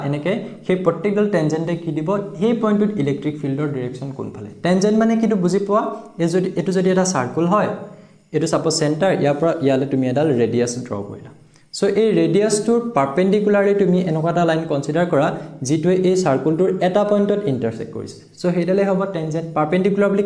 এনেকৈ সেই প্ৰত্যেকডাল টেঞ্জেণ্টে কি দিব সেই পইণ্টটোত ইলেক্ট্ৰিক ফিল্ডৰ ডিৰেকশ্যন কোনফালে টেঞ্জেণ্ট মানে কিন্তু বুজি পোৱা এই যদি এইটো যদি এটা চাৰ্কুল হয় এইটো ছাপ'জ চেণ্টাৰ ইয়াৰ পৰা ইয়ালৈ তুমি এডাল ৰেডিয়াছ ড্ৰ কৰিলা চ' এই ৰেডিয়াছটোৰ পাৰ্পেণ্ডিকুলাৰলি তুমি এনেকুৱা এটা লাইন কনচিডাৰ কৰা যিটোৱে এই চাৰ্কুলটোৰ এটা পইণ্টত ইণ্টাৰচেক্ট কৰিছে চ' সেইডালেই হ'ব টেঞ্জেণ্ট পাৰ্পেণ্ডিকুলাৰ বুলি